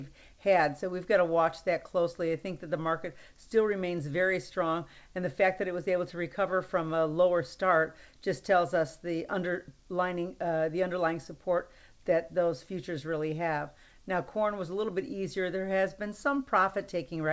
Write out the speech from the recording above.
had. So we've got to watch that closely. I think that the market still remains very strong, and the fact that it was able to recover from a lower start just tells us the under lining, uh, the underlying support that those futures really have. Now, corn was a little bit easier. There has been some profit taking right